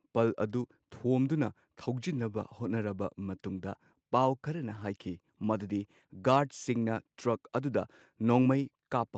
ꯄꯜ ꯑꯗꯨ ꯊꯣꯝꯗꯨꯅ ꯊꯧꯖꯤꯟꯅꯕ ꯍꯣꯠꯅꯔꯕ ꯃꯇꯨꯡꯗ, ꯄꯥꯎ ꯈꯔꯅ ꯍꯥꯏꯈꯤ ꯃꯗꯨꯗꯤ ꯒꯥꯔ꯭ꯗꯁꯤꯡꯅ ꯇ꯭ꯔꯛ ꯑꯗꯨꯗ ꯅꯣꯡꯃꯩ ꯀꯥꯞꯄ